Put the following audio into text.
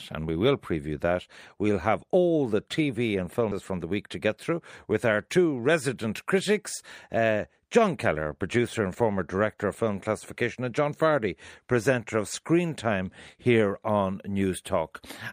and we will preview that, we'll have all the TV and film from the week to get through with our two resident critics. Uh, John Kelleher, producer and former director of film classification, and John Fardy, presenter of Screen Time here on Newstalk.